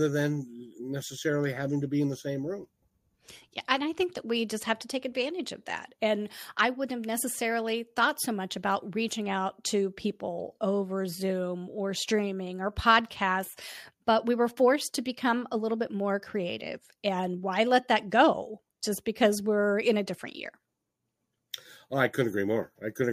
than necessarily having to be in the same room. Yeah, and I think that we just have to take advantage of that. And I wouldn't have necessarily thought so much about reaching out to people over Zoom or streaming or podcasts, but we were forced to become a little bit more creative. And why let that go just because we're in a different year? Oh, I couldn't agree more. I couldn't